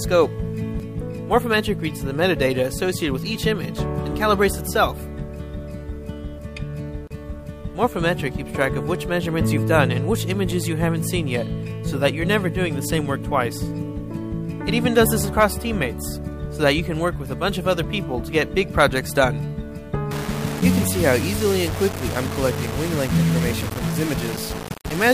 scope, Morphometric reads the metadata associated with each image and calibrates itself. Morphometric keeps track of which measurements you've done and which images you haven't seen yet, so that you're never doing the same work twice. It even does this across teammates, so that you can work with a bunch of other people to get big projects done. You can see how easily and quickly I'm collecting wing length information from these images. Imagine